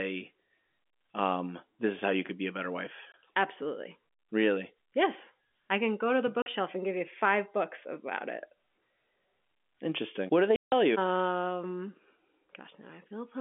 um, "This is how you could be a better wife." Absolutely. Really? Yes. I can go to the bookshelf and give you five books about it. Interesting. What do they tell you? Um, gosh, now I feel put